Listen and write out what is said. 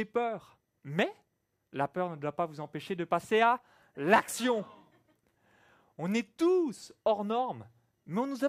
peur. Mais la peur ne doit pas vous empêcher de passer à l'action. On est tous hors normes, mais on nous a